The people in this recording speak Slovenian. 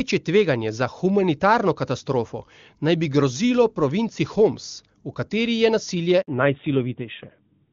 tveganje za humanitarno katastrofo naj bi grozilo provinci Homs, v kateri je nasilje najsilovitejše.